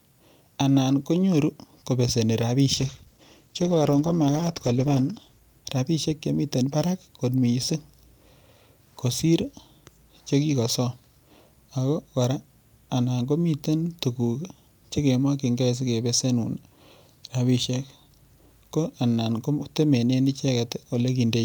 anan konyoru kopesen rapishek chekaron ko makat kolipan rapishek chemiten parak akot mising' kosir chekigasom ako koraa nan komiten tuguk chekemakchingei sikepesen rapishek ko anan kotemenen icheket ole